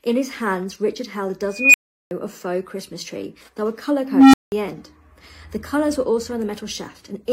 In his hands, Richard held a dozen of faux Christmas tree that were colour the end. The colours were also on the metal shaft and